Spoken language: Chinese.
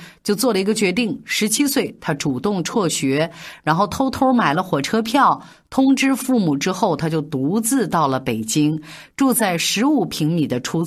就做了一个决定：十七岁他主动辍学，然后偷偷买了火车票。通知父母之后，他就独自到了北京，住在十五平米的出